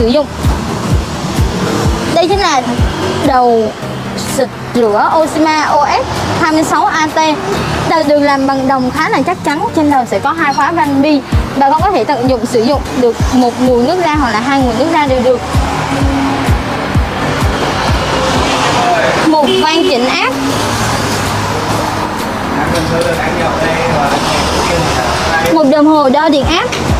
sử dụng đây chính là đầu xịt rửa Oshima OS 26AT Đầu được làm bằng đồng khá là chắc chắn, trên đầu sẽ có hai khóa van bi. Bà con có thể tận dụng sử dụng được một nguồn nước ra hoặc là hai nguồn nước ra đều được. Một van chỉnh áp. Một đồng hồ đo điện áp